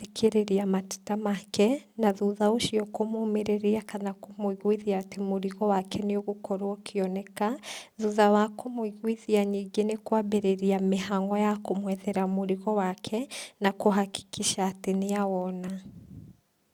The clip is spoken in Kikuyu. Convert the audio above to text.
nĩgũthikĩrĩria mateta make, na thutha ũcio kũmumĩriria kana kũmũigũithia atĩ mũrigo wake nĩũgũkorwo ũkĩoneka, thutha wa kũmũiguithia, ningĩ nĩkwambĩrĩria mĩhang'o ya kũmwethera mũrigo wake, na kũ hakikisha atĩ nĩawona.